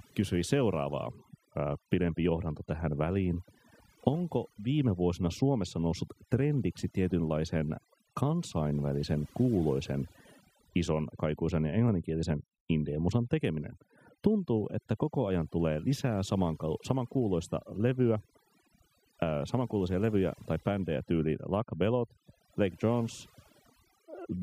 kysyi seuraavaa äh, pidempi johdanto tähän väliin. Onko viime vuosina Suomessa noussut trendiksi tietynlaisen kansainvälisen kuuloisen ison kaikuisen ja englanninkielisen indiemusan tekeminen? Tuntuu, että koko ajan tulee lisää samankuuloista levyä, äh, samankuuloisia levyjä tai bändejä tyyliin Luck Belot, Lake Jones,